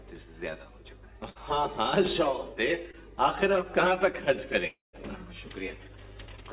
हफ्ते से ज्यादा हो चुका है हाँ हाँ शौक से आखिर आप कहाँ तक खर्च करेंगे अपना शुक्रिया